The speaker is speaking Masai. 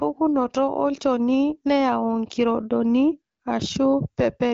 inapukunoto olchoni neyau kirondoni ashu pepedo.